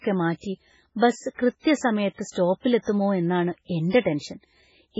ഒക്കെ മാറ്റി ബസ് കൃത്യസമയത്ത് സ്റ്റോപ്പില്‍ എത്തുമോ എന്നാണ് എന്‍റെ ടെന്‍ഷന്‍.